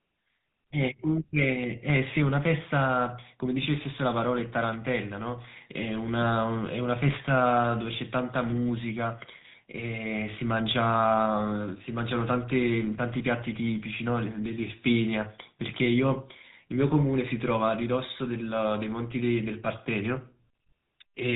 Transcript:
Eh, comunque, eh, sì, una festa, come dice stesso la parola, è tarantella, no? È una, un- è una festa dove c'è tanta musica, eh, si mangia, si mangiano tante- tanti piatti tipici, no? Dell'Irpinia, perché io, il mio comune si trova a ridosso del- dei Monti de- del Partenio,